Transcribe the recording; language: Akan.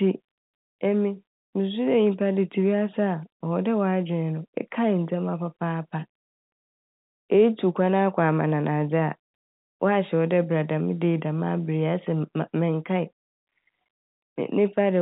emi mususu dɛ nyimpa de etse wiase a ɔwɔ dɛ w'adwen no ekae ndzɛma papaapa. Etu kwan akɔ amananadze a ɔahyɛ wo dɛ bra dɛm da yi dɛm aber yi a ɛse me- me-mennkae nyimpa de